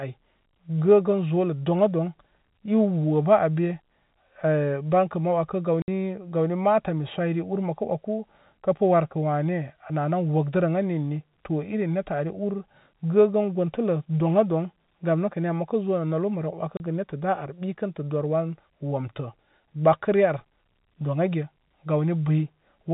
ay gə gən zolə doŋ a doŋ i wobə an be e baŋkə ma wəkə gawni matani soyri ur məkə wəku kəpə warkə wane na nan wokdərənna ninni to irin nettəri ur gə gən gontələ doy a doŋ gamnəkə niya məkə zo nə nolbə məre wəkəgə nette da ar ɓikəntə dor wan womtə gbakəre al doŋ age gawni buy